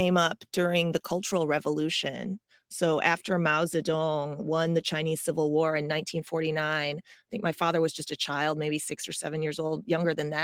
came up during the Cultural Revolution. So after Mao Zedong won the Chinese Civil War in 1949, I think my father was just a child, maybe six or seven years old, younger than